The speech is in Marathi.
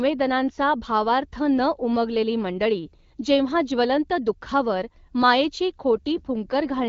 संवेदनांचा भावार्थ न उमगलेली मंडळी जेव्हा ज्वलंत दुखावर मायेची खोटी फुंकर